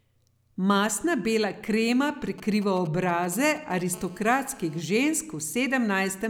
Mastna bela krema prekriva obraze aristokratskih žensk v sedemnajstem